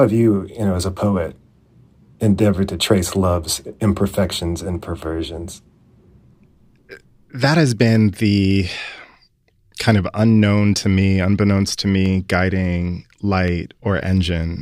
have you, you know, as a poet, endeavored to trace love's imperfections and perversions? That has been the kind of unknown to me, unbeknownst to me, guiding light or engine.